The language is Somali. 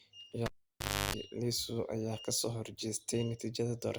iyo : Lissu ayaa kasoo horjeestay natiijada doorashada